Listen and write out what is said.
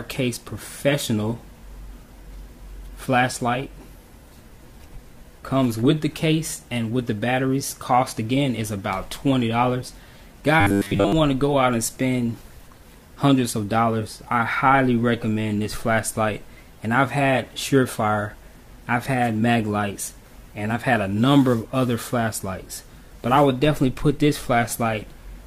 Case Professional flashlight. Comes with the case and with the batteries. Cost again is about $20. Guys, if you don't want to go out and spend hundreds of dollars, I highly recommend this flashlight. And I've had Surefire, I've had Maglites, and I've had a number of other flashlights. But I would definitely put this flashlight